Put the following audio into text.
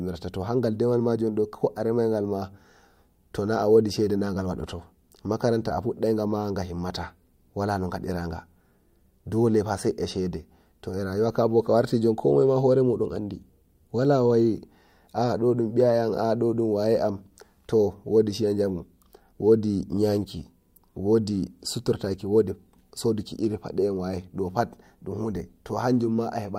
demirta to demal ma joni ko a remaima to tuna a wodi shede magal wadoto makaranta a fuddai gama ga timmata wala no gadiraga dole fa sai e shede to e rayuwa ka bo ka warti ko moye ma hore mun andi wala wai do dun biyaye am do dun waye am to wodi shiya jamu wodi yanki wodi suturtaki wodi soduki pade wodi waye waye do pat dun hunde to hanjumma a hebai